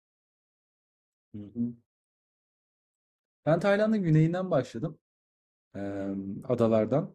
Hı hı. Ben Tayland'ın güneyinden başladım. Ee, adalardan.